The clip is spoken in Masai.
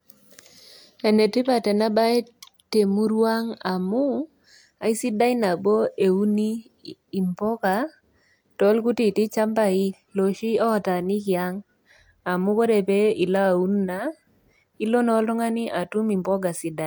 Enetipat ena baye temurua ang amu aisidai nabo euni impoka tolkutiti chambai loshi otaniki ang amu kore pee ilo aun naa ilo naa oltung'ani atum impoga sidain